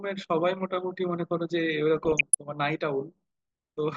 রুমের সবাই মোটামুটি মনে করো যে এরকম তোমার নাইট আউল তো